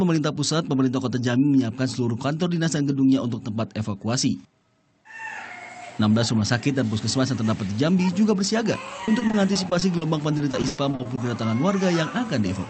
pemerintah pusat, pemerintah Kota Jambi menyiapkan seluruh kantor dinas dan gedungnya untuk tempat evakuasi. 16 rumah sakit dan puskesmas yang terdapat di Jambi juga bersiaga untuk mengantisipasi gelombang penderita ISPA maupun kedatangan warga yang akan dievakuasi.